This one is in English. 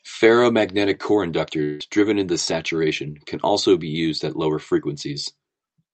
Ferromagnetic core inductors driven into saturation can also be used at lower frequencies.